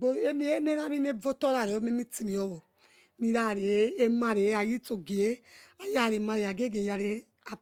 enalamonavotola lamo timewor nilale emale ikhajiutso gie iyalemale ikha giegie yale